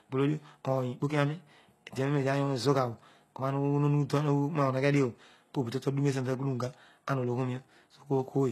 louloi dry irokiaro, ediadem ancyhedio bhotatue andurane zina herghunduro ya, ama blog hormi fouy